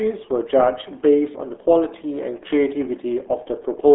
entries were judged based on the quality and creativity of the proposal